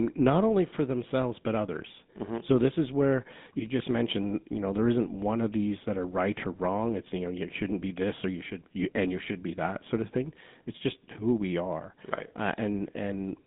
not only for themselves but others. Mm-hmm. So this is where you just mentioned, you know, there isn't one of these that are right or wrong. It's you know, you shouldn't be this or you should you and you should be that sort of thing. It's just who we are, right? Uh, and and